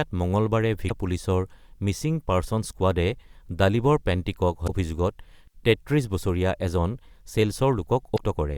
মঙলবাৰে পুলিচৰ missing persons স্কোৱাডে ডালিবৰ পেণ্টিকক অভিযোগত ৩৩ বছৰীয়া এজন চেল্চৰ লোকক অভিযুক্ত কৰে